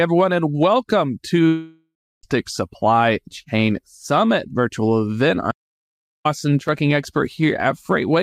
everyone, and welcome to Domestic Supply Chain Summit virtual event. I'm Wasson, trucking expert here at FreightWaves.